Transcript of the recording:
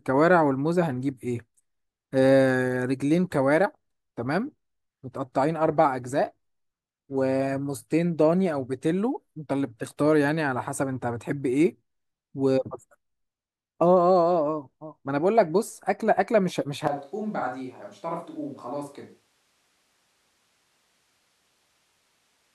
للكوارع والموزه هنجيب ايه آه رجلين كوارع تمام متقطعين اربع اجزاء وموزتين ضاني او بتلو انت اللي بتختار يعني على حسب انت بتحب ايه و اه اه اه اه اه ما انا بقول لك بص اكله اكله مش مش هتقوم بعديها مش هتعرف تقوم خلاص كده